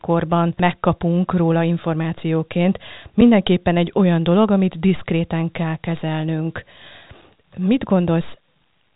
megkapunk róla információként. Mindenképpen egy olyan dolog, amit diszkréten kell kezelnünk. Mit gondolsz,